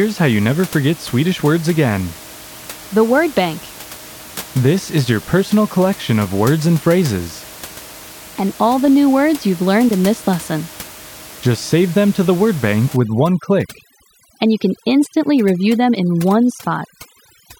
Here's how you never forget Swedish words again. The Word Bank. This is your personal collection of words and phrases. And all the new words you've learned in this lesson. Just save them to the Word Bank with one click. And you can instantly review them in one spot.